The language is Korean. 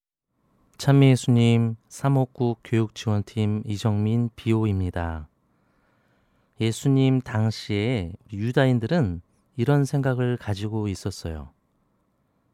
찬미예수님, 삼5구 교육지원팀 이정민 비오입니다. 예수님 당시에 유다인들은 이런 생각을 가지고 있었어요.